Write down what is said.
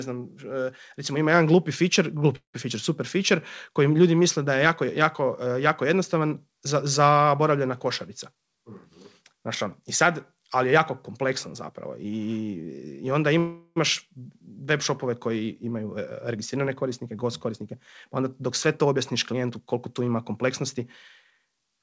znam, e, recimo ima jedan glupi feature, glupi feature, super feature, koji ljudi misle da je jako, jako, e, jako jednostavan, zaboravljena košarica. Znaš ono. I sad, ali je jako kompleksan zapravo. I, i onda imaš web shopove koji imaju e, registrirane korisnike, gost korisnike, pa onda dok sve to objasniš klijentu koliko tu ima kompleksnosti,